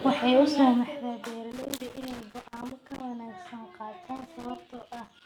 Waxay u saamaxdaa beeralayda inay go'aamo ka wanagsan gaadhaan sababta oo ah